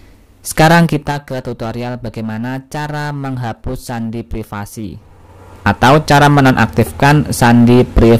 Sekarang kita ke tutorial bagaimana cara menghapus sandi privasi atau cara menonaktifkan sandi